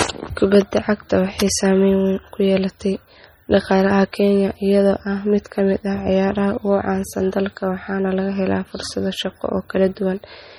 Kubadda cagta waxay saameyn weyn ku yeelatay dhaqaalaha Kenya iyadoo ah mid ka mid ah cayaaraha ugu caansan dalka waxaana laga helaa fursado shaqo oo kala duwan